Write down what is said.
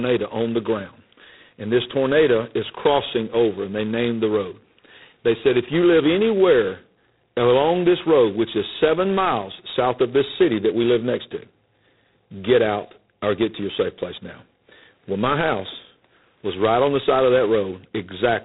tornado on the ground. And this tornado is crossing over, and they named the road. They said, if you live anywhere along this road, which is seven miles south of this city that we live next to, get out or get to your safe place now. Well, my house was right on the side of that road, exactly